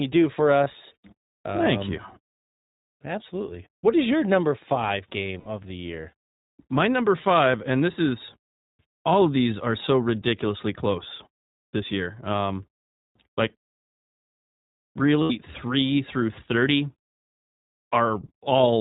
you do for us. Um, Thank you. Absolutely. What is your number five game of the year? My number five, and this is all of these are so ridiculously close this year. Um, like really three through thirty are all